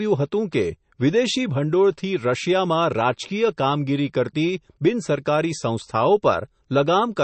હતું કે, વિદેશી ભંડોળથી રશિયામાં રાજકીય કામગીરી કરતી, બિનસરકારી સંસ્થાઓ પર, લગામ